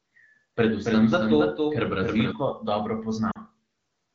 Predvsem zato, ker Brazilko dobro poznam.